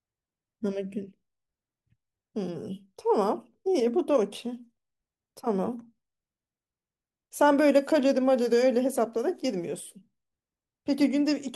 Ama gün. Hı. Tamam. İyi bu da okey. Tamam. Sen böyle kalori malori öyle hesaplarak girmiyorsun. Peki günde iki